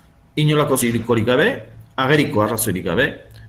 Inolako fisikorik gabe, ageriko arrazoirik gabe,